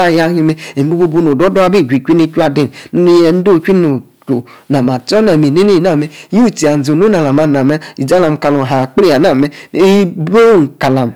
aba-ayor, ahimir mer mbi-bu, no-odor-dor abi ju-ichui, abi chui, ni-ichua-adim, ne-ende-ochui, nu-chu, na ma astor nami atastor nah eng-nena-mer, youtie yaza, omo-na alah ma anah mer, nam kalor akpleyi-haa, namer, ebah oh-kalam,